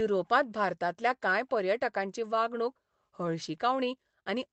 युरोपांत भारतांतल्या कांय पर्यटकांची वागणूक हळशिकावणी आनी